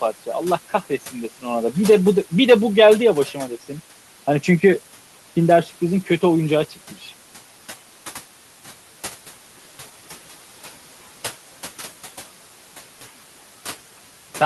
parça. Allah kahretsin desin ona da. Bir de bu bir de bu geldi ya başıma desin. Hani çünkü Kinder Sürpriz'in kötü oyuncağı çıkmış.